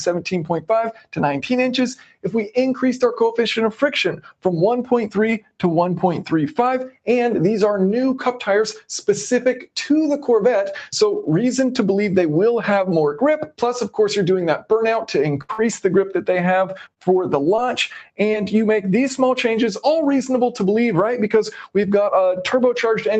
17.5 to 19 inches, if we increased our coefficient of friction from 1.3 to 1.35, and these are new cup tires specific to the Corvette, so reason to believe they will have more grip. Plus, of course, you're doing that burnout to increase the grip that they have for the launch. And you make these small changes, all reasonable to believe, right? Because we've got a turbocharged engine